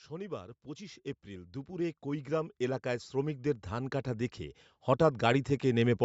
শনিবার পঁচিশ এপ্রিল দুপুরে কৈগ্রাম এলাকায় শ্রমিকদের ধান কাটা দেখে হঠাৎ গাড়ি থেকে নেমে